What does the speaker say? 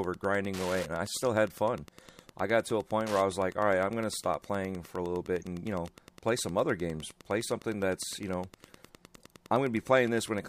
over grinding away, and I still had fun. I got to a point where I was like, all right, I'm gonna stop playing for a little bit and you know play some other games, play something that's you know I'm gonna be playing this when it